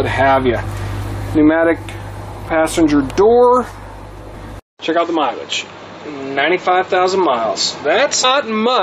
have you. Pneumatic passenger door. Check out the mileage. 95,000 miles. That's not much